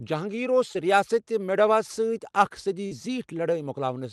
جہانٛگیٖر اوس رِیاست میواڈس سۭتۍ اَکھ صٔدی زیٖٹھ لَڑٲیہِ مۄکلاونس